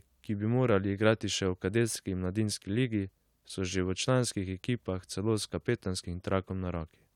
ki bi morali igrati še v kadetski in mladinski ligi, so že v članskih ekipah celo s kapetanskim trakom na roki.